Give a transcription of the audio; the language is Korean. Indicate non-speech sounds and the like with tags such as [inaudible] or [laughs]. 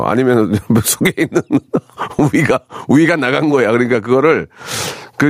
아니면 [laughs] 속에 있는 우위가, 위가 나간 거야. 그러니까 그거를 그